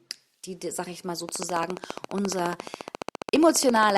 die, die sag ich mal sozusagen unser emotionale